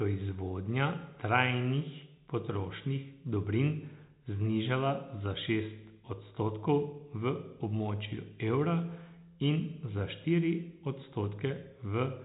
proizvodnja trajnih potrošnih dobrin znižala za šest odstotkov v območju evra in za štiri odstotke v